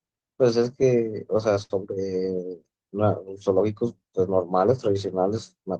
pues es que, o sea, sobre na- zoológicos pues normales, tradicionales,